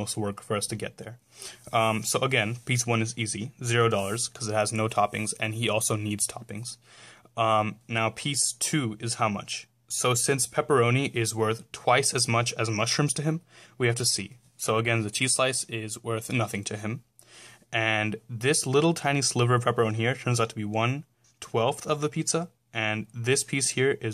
most work for us to get there. Um, so again, piece one is easy, zero dollars, because it has no toppings, and he also needs toppings. Um, now piece two is how much? So since pepperoni is worth twice as much as mushrooms to him, we have to see. So again, the cheese slice is worth nothing to him. And this little tiny sliver of pepperoni here turns out to be one twelfth of the pizza, and this piece here is